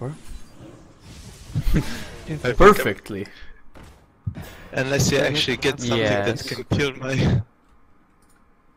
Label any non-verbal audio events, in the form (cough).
for. (laughs) Perfectly. Unless you actually get something yes. that can kill my...